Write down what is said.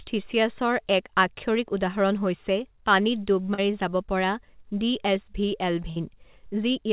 থিচিয়াছৰ এক আক্ষৰিক উদাহৰণ হৈছে পানীত ডুব মাৰি যাব পৰা ডি এছ ভি এলভিন, যি